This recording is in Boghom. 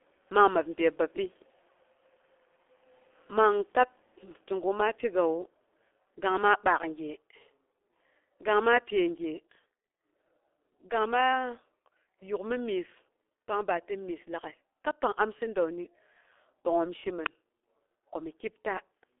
man mab byeb bapyi man kab kigu ma pikawu kang maa baak gye, gang ma pyəi gye, gang ma yukmi myes pang pa tin myes lag'ai, kab pang amsi dəani pangngoon shemin ko mi kyebta,